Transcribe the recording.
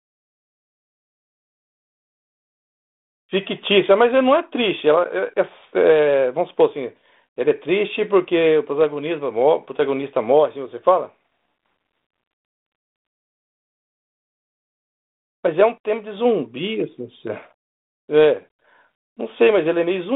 Fictícia, mas ela não é triste. Ela é, é- é- vamos supor assim, ela é triste porque o protagonista, mo- o protagonista morre, assim você fala. Mas é um tema de zumbi, assim. se- É, não sei, mas ele é meio